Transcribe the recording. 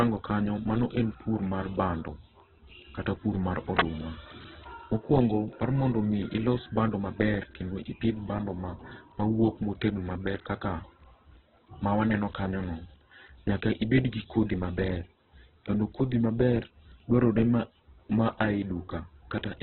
warango kanyo, mano en pur mar bando kata pur mar oduma. Mokuongo mar mondo mi ilos bando maber kendo ipidh bando mawuok motegno maber kaka ma waneno kanyo no nyaka ibed gi kodhi maber kendo kodhi maber dwarore ma aye duka kata